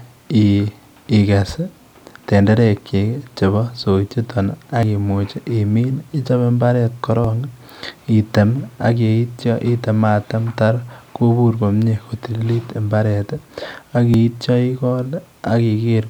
igess tenderet kyik chebo soik chutoon ii ,ichape mbaret korong item ii ak yeityaa itemamatem taar kobuur komyei kotililit mbaret ak yeityaa igool ii ak igere